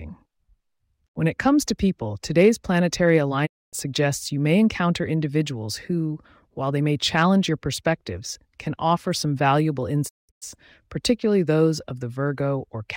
When it comes to people, today's planetary alignment suggests you may encounter individuals who, while they may challenge your perspectives, can offer some valuable insights, particularly those of the Virgo or